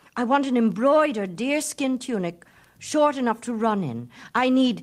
I want an embroidered deerskin tunic short enough to run in. I need